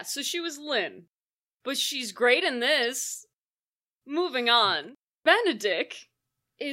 so she was Lynn. But she's great in this. Moving on. Benedict is